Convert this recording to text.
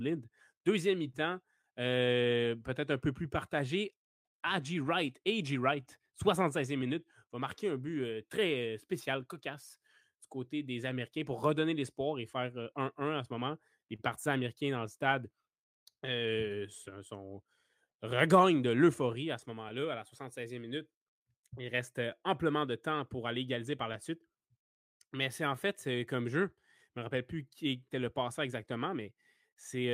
Blind. Deuxième mi-temps, peut-être un peu plus partagé, A.G. Wright, A.G. Wright, 76e minute, va marquer un but très spécial, cocasse, côté des Américains pour redonner l'espoir et faire 1-1 euh, à ce moment. Les partisans américains dans le stade euh, sont, regagnent de l'euphorie à ce moment-là, à la 76e minute. Il reste euh, amplement de temps pour aller égaliser par la suite. Mais c'est en fait comme jeu. Je ne me rappelle plus qui était le passeur exactement, mais c'est